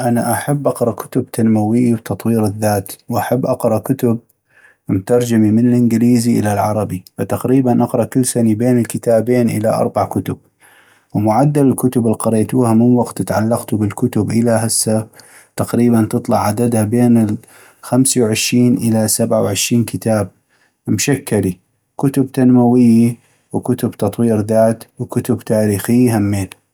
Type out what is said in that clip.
انا احب اقرأ كتب تنموية وتطوير الذات ، واحب اقرأ كتب مترجمي من الانكليزي إلى العربي ، ف تقريبا اقرأ كل سني بين الكتابين إلى أربع كتب ، ومعدل الكتب القريتوها من وقت اتعلقتو بالكتب إلى هسه ، تقريبا تطلع عدده بين الخمسي وعشين إلى سبعة وعشين كتاب ،مشكلي كتب تنموية وكتب تطوير ذات وكتب تاريخي همين.